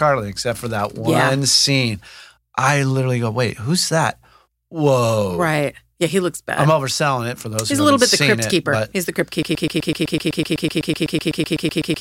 Carlin except for that one yeah. scene. I literally go, wait, who's that? Whoa. Right. Yeah, he looks bad. I'm overselling it for those. He's a little bit the crypt it, keeper. He's the crypt keeper.